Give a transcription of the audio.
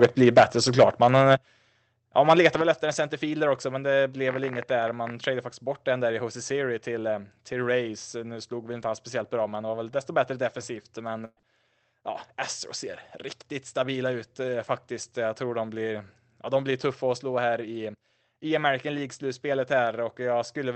blir bättre såklart. Man, Ja, man letar väl efter en centerfielder också, men det blev väl inget där. Man tradade faktiskt bort den där i HC Serie till, till Rays. Nu slog vi inte alls speciellt bra, men det var väl desto bättre defensivt. Men ja, Astro ser riktigt stabila ut eh, faktiskt. Jag tror de blir, ja, de blir tuffa att slå här i, i American League-slutspelet här och jag skulle